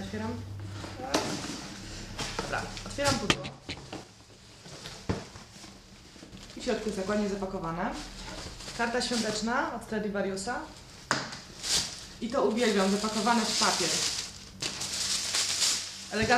otwieram. Dobra, otwieram pudło. I w środku jest dokładnie zapakowane. Karta świąteczna od Stradivariusa. I to uwielbiam, zapakowane w papier. Eleganckie